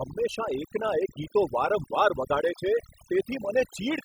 હંમેશાં એકના એક ગીતો વારંવાર વગાડે છે, તેથી મને ચીડ